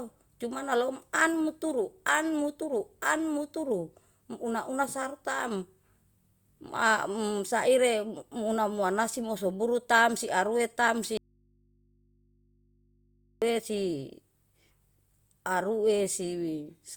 cuma nalom anmukturu, anmuturu, anmuturu, anmuturu, anmuturu. Una-una sartaem aem saire muna munahsi mosoburu tamsi arue tamsi arue si. Arue si